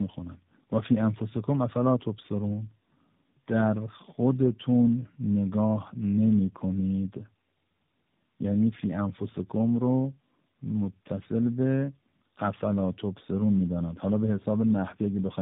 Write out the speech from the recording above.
میخوانن و فی انفسکم افلا تبصرون در خودتون نگاه نمی کنید یعنی فی انفسکم رو متصل به افلا تبصرون دانند حالا به حساب نحوی اگه بخوایم